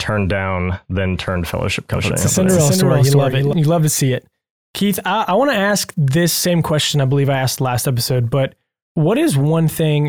turned down, then turned fellowship company. It's a Cinderella story. You love it. You love to see it. Keith, I, I want to ask this same question. I believe I asked last episode, but what is one thing